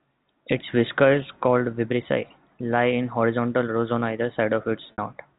Its whiskers, called vibrissae, lie in horizontal rows on either side of its snout.